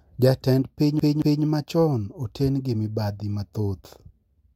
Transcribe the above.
Jatend piny machon oten gi mibadhi mathoth